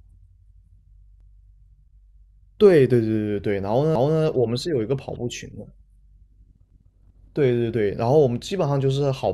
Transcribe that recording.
对对对对对，然后呢，我们是有一个跑步群的，对对对，然后我们基本上就是好